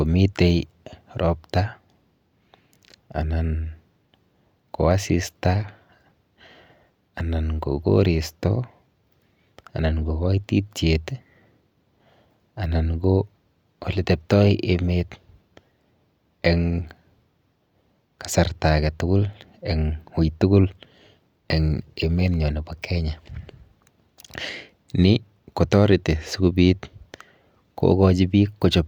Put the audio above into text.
komite ropta anan ko asista anan ko koristo anan ko koitityet anan ko oliteptoi emet eng kasarta aketugul eng ui tugul eng emenyo nepo Kenya. Ni kotoreti sikobit kokochi biik